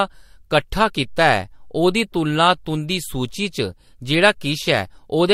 कट्ठा कीता ऐ ओह्‌‌‌दी तुलना तुंʼदी सूची च जेह्‌‌ड़ा किश ऐ ओह्‌दे